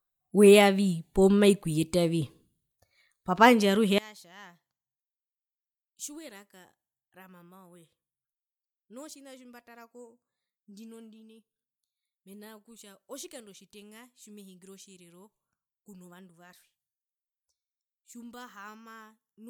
weyavii poo maikuyetavii tate wandje eye aatja tjiwa eraka ra mama woye nu otjina kumbatarako ndino ndi nai mena rokutja otjikando tjitenga kumehingire otjiherero kuno vandu varwe tjimbahaama nu